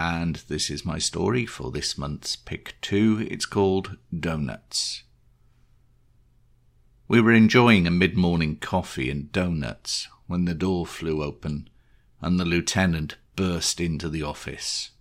and this is my story for this month's pick two. It's called Donuts. We were enjoying a mid morning coffee and donuts when the door flew open and the lieutenant burst into the office.